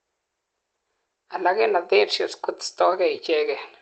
alak en adhesions koistogei ichegen